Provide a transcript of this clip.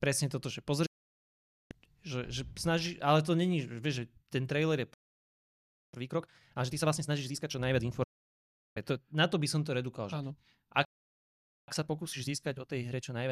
presne toto, že pozrieš že, že snaží, ale to není, vieš, že ten trailer je prvý krok, a že ty sa vlastne snažíš získať čo najviac informácií To, na to by som to redukoval. Že Ak sa pokúsiš získať o tej hre čo najviac